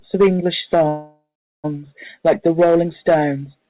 of English songs, like the Rolling Stones,